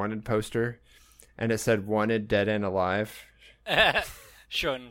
wanted poster, and it said "wanted, dead and alive." sure, shun,